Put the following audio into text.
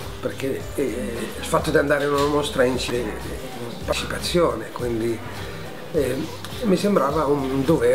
perché eh, il fatto di andare in una mostra incide in partecipazione, quindi eh, mi sembrava un dovere